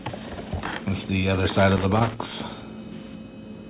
That's the other side of the box.